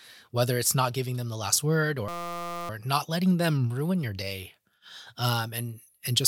whether it's not giving them the last word or not letting them ruin your day um, and and